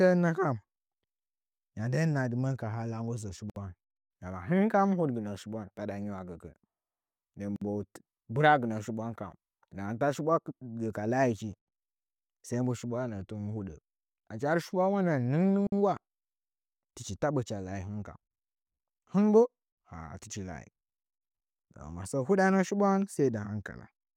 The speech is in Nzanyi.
‘itə’ənnəkam ya nden hɨna dɨ mə’ə ka hala nggosə shiɓwan hɨnkaru huɗɨgɨnə shibwan tada ngi wakəkɨn ndeh bi bɨragtnə shiɓwankan nggaru ta shiɓwa gi ka la aichi sai dai shuɓwa nə’ə tɨn huɗə achi har shiɓwau həng mɨn nɨngwa tɨchi taɓə hɨcha la’ai hɨnkan hɨnbo tɨchi la’ai masəəa hudanə shiɓwau sai dɨ hankala